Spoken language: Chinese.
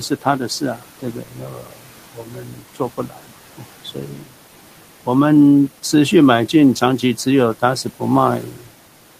是他的事啊，对不对？那个我们做不来嘛哦，所以我们持续买进，长期持有，打死不卖。